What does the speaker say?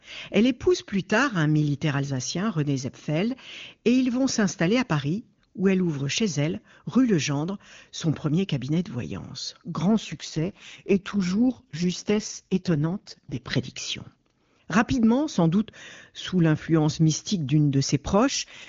Elle épouse plus tard un militaire alsacien, René Zepfel, et ils vont s'installer à Paris, où elle ouvre chez elle, rue Legendre, son premier cabinet de voyance. Grand succès et toujours justesse étonnante des prédictions. Rapidement, sans doute sous l'influence mystique d'une de ses proches,